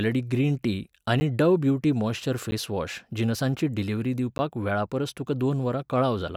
Melody green tea आनी Dove beauty moisture face wash जिनसांची delivery दिवपाक वेळापरस तुका दोन वरां कळाव जाला.